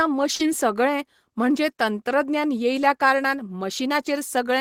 machine सगळें, म्हणजे तंत्रज्ञान येयल्या कारणान मशिनाचेर सगळे